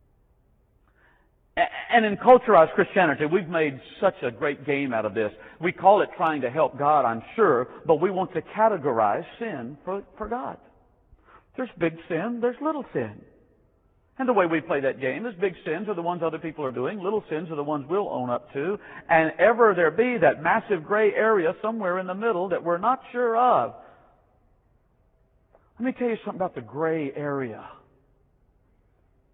And in culturized Christianity, we've made such a great game out of this. We call it trying to help God, I'm sure, but we want to categorize sin for, for God. There's big sin, there's little sin. And the way we play that game is big sins are the ones other people are doing, little sins are the ones we'll own up to, and ever there be that massive gray area somewhere in the middle that we're not sure of. Let me tell you something about the gray area.